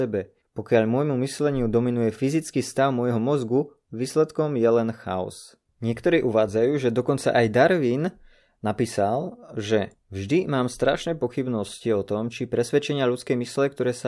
sebe. Pokiaľ môjmu mysleniu dominuje fyzický stav môjho mozgu, výsledkom je len chaos. Niektorí uvádzajú, že dokonca aj Darwin napísal, že vždy mám strašné pochybnosti o tom, či presvedčenia ľudskej mysle, ktoré